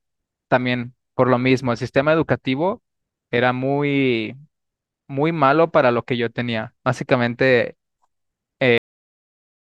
también por lo mismo. El sistema educativo era muy, muy malo para lo que yo tenía. Básicamente, eh,